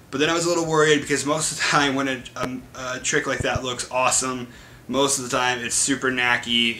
But then I was a little worried because most of the time when a, a, a trick like that looks awesome, most of the time it's super knacky,